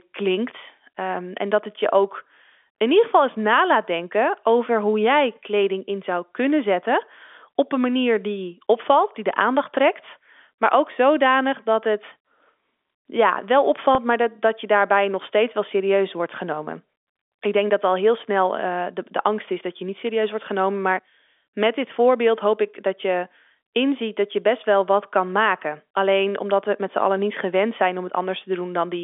klinkt ehm, en dat het je ook in ieder geval eens nalaat denken over hoe jij kleding in zou kunnen zetten op een manier die opvalt, die de aandacht trekt, maar ook zodanig dat het ja, wel opvalt, maar dat, dat je daarbij nog steeds wel serieus wordt genomen. Ik denk dat al heel snel eh, de, de angst is dat je niet serieus wordt genomen. Maar met dit voorbeeld hoop ik dat je inziet dat je best wel wat kan maken. Alleen omdat we met z'n allen niet gewend zijn om het anders te doen dan die,